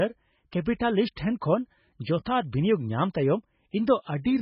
capitalist ᱴᱷᱮᱱ ᱠᱷᱚᱱ ᱡᱚᱛᱷᱟᱛ ᱵᱤᱱᱤᱭᱳᱜ ᱧᱟᱢ ᱛᱟᱭᱚᱢ ᱤᱧ ᱫᱚ ᱟᱹᱰᱤ